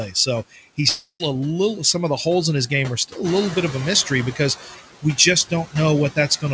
So he's a little, some of the holes in his game are still a little bit of a mystery because we just don't know what that's going to